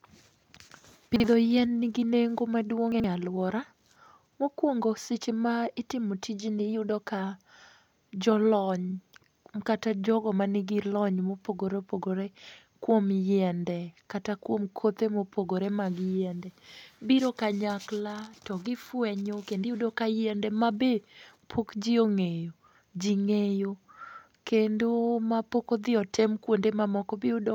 Pidho yien nigi nengo maduong' e aluora. Mokwongo seche ma itimo tijni iyudo ka jolony, kata jogo ma nigi lony mopogore opogore kuom yiende, kata kuom kothe mopogore mag yiende, biro kanyakla to gifwenyo kendo iyudo ka yiende ma be pok ji ong'eyo, ji ng'eyo. Kendo ma pok odhi o tem kuonde mamoko biyudo